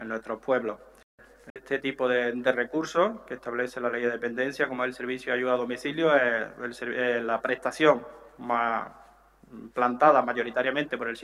en nuestros pueblos. Este tipo de, recursos que establece la ley de dependencia, como el servicio de ayuda a domicilio, es la prestación más plantada mayoritariamente por el